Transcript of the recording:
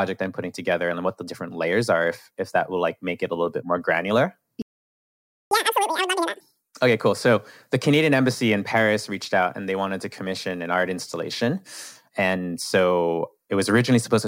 project I'm putting together and what the different layers are if, if that will like make it a little bit more granular. Yeah, absolutely. I would love to hear that. Okay, cool. So the Canadian Embassy in Paris reached out and they wanted to commission an art installation. And so it was originally supposed to